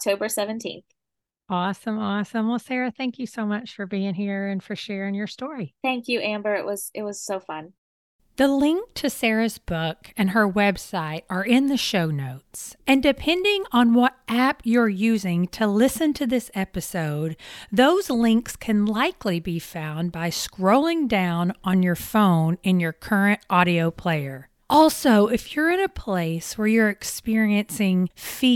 October 17th. Awesome, awesome. Well, Sarah, thank you so much for being here and for sharing your story. Thank you, Amber. It was it was so fun. The link to Sarah's book and her website are in the show notes. And depending on what app you're using to listen to this episode, those links can likely be found by scrolling down on your phone in your current audio player. Also, if you're in a place where you're experiencing